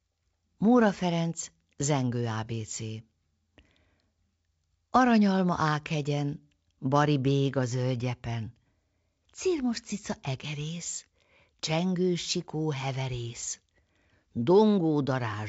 Móra Ferenc, Zengő ABC Aranyalma ákhegyen, Bari bég a zöldjepen, Círmos cica egerész, Csengő sikó heverész, Dongó darás